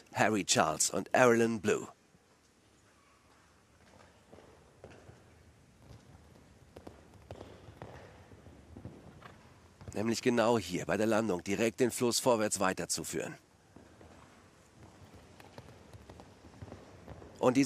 Harry Charles und Arilyn Blue. Nämlich genau hier bei der Landung direkt den Fluss vorwärts weiterzuführen. Und die